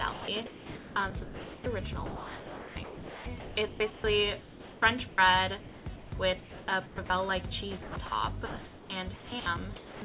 Deli. Um, so this is the original one that we're trying today. It's basically French bread with a Provel-like cheese on top and ham, and